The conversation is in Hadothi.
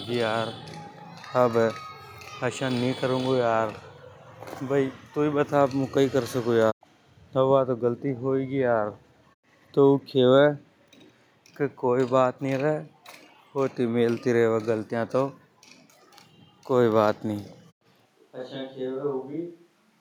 होगी यार आबे आसा नि करूंगा यार। भई तू ई बता मु कई कर सकूं यार अब वा गलती तो हो ही गई यार। तो ऊ खेवे कोई बात नि री